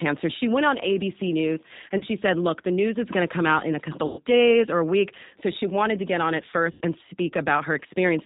cancer. She went on ABC News and she said, Look, the news is going to come out in a couple days or a week. So she wanted to get on it first and speak about her experience.